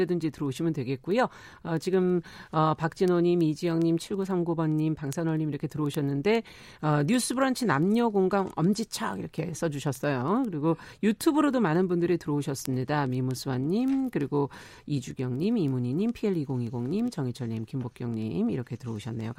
언제든지 들어오시면 되겠고요. 어, 지금 어, 박진호님, 이지영님, 7939번님, 방산월님 이렇게 들어오셨는데 어, 뉴스 브런치 남녀 공감 엄지척 이렇게 써주셨어요. 그리고 유튜브로도 많은 분들이 들어오셨습니다. 미무수환님, 그리고 이주경님, 이문희님, PL2020님, 정희철님, 김복경님 이렇게 들어오셨네요.